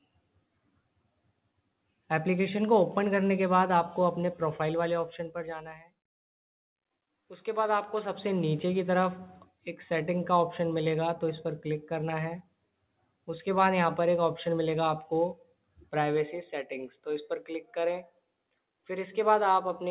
application को open करने के बाद आपको अपने प्रोफाइल वाले ऑप्शन पर जाना है उसके बाद आपको सबसे नीचे की तरफ एक सेटिंग का ऑप्शन मिलेगा तो इस पर क्लिक करना है उसके बाद यहाँ पर एक ऑप्शन मिलेगा आपको प्राइवेसी सेटिंग्स तो इस पर क्लिक करें फिर इसके बाद आप अपने